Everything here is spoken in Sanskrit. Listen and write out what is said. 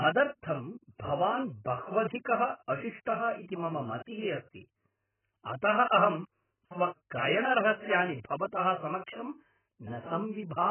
मदर्थं भवान् बह्वधिकः अशिष्टः इति मम मतिः अस्ति, अतः अहं स्वक्रयणरहस्यानि भवतः समक्षं न संविभाजयामि।